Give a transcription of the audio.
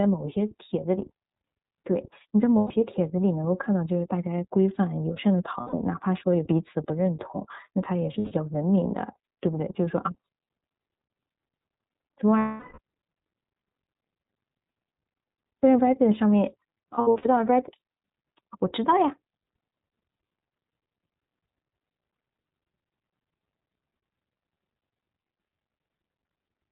某些帖子里，对，你在某些帖子里能够看到，就是大家规范友善的讨论，哪怕说有彼此不认同，那它也是较文明的，对不对？就是说啊。什么玩但是 Reddit 上面，哦，我知道 Reddit，我知道呀。